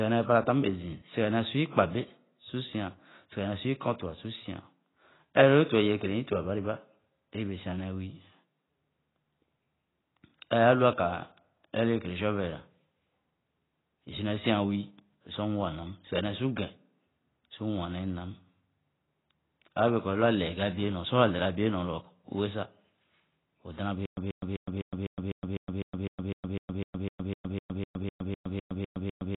nèè para tam ēē zii. Sigha néé su ikpabe su si’an, sigha néé su ikɔn-tua su si’an. Ere lōō tua i’bēē kèrè i’tua bariba é i’bēē si’an nee wii, ēre a’lo’a ka’a, ere lóó ikèrè shovel ā, isu nee si’an wii ē sor wɔ-nam. Sigha néé su ghɛn su wɔ’an nee nam, aba bēē kɔ alu a’lɛɛ ghe abi’e nɔ. Sor waa lɛɛla a’bie nɔ lō ue sah, o’dana bēē